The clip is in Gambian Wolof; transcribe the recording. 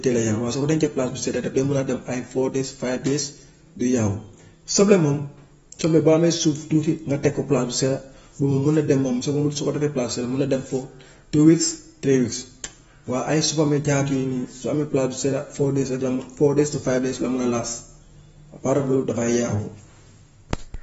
teel a yàqu, waaye soo ko dencee palaas bu sedda daf dee mën a def five four days five days du yàqu. Soble moom soble bu amee suuf tuuti nga teg ko palaas bu sedd ba mu mun a dem moom su ko su ko defee palaas bu sedd mun na dem foofu. Waa ay supame, jaxato yooyu noonu su amee palaas bu sedd foofu day sedda four days to five days on the last à part loolu dafay yàqu.